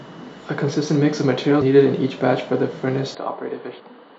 a consistent mix of materials needed in each batch for the furnace to operate efficiently